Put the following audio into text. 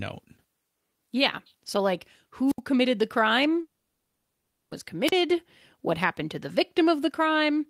known. Yeah. So, like, who committed the crime? was committed, what happened to the victim of the crime?